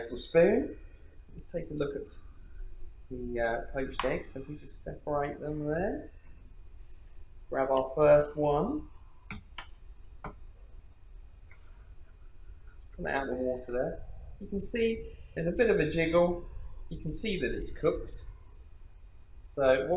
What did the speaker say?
metal spoon. Let's take a look at the uh, poached eggs. So if we just separate them there, grab our first one. Put it out of the water there. You can see there's a bit of a jiggle. You can see that it's cooked. So what